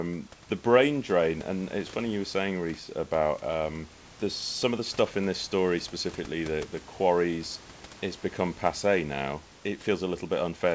um, the brain drain, and it's funny you were saying, Rhys, about um, there's some of the stuff in this story specifically the the quarries it's become passe now. It feels a little bit unfair